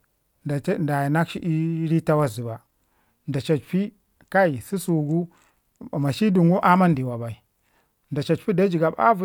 dayanakshi ii ri takwas zəba da capi susu gu kai mashiri ngum aman ndiwa bwi, da cacpi dae jigab a